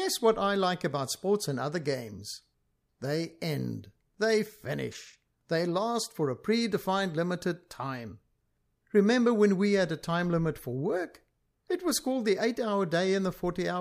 Guess what I like about sports and other games? They end. They finish. They last for a predefined limited time. Remember when we had a time limit for work? It was called the 8 hour day and the 40